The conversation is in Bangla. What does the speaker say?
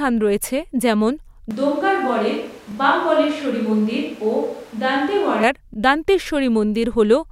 রয়েছে, যেমন দোঙ্গারগড়ের বামবলেশ্বরী মন্দির ও দান্তেওয়াড়ার দান্তেশ্বরী মন্দির হল